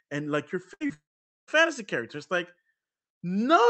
and like your favorite Fantasy characters. Like, no,